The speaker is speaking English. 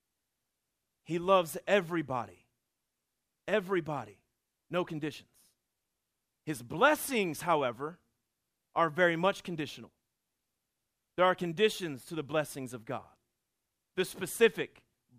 He loves everybody, everybody, no conditions. His blessings, however, are very much conditional. There are conditions to the blessings of God, the specific